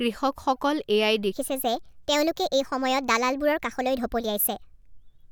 কৃষকসকল এয়াই দেখিছে যে তেওঁলোকে এই সময়ত দালালবোৰৰ কাষলৈ ঢপলিয়াইছে।